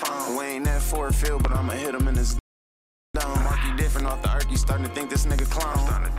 phone. We ain't that for a field, but I'ma hit him in his dome. Marky different off the arc, you starting to think this nigga clown.